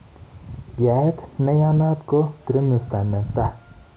Yaeet nenaiyat ko trimester netaa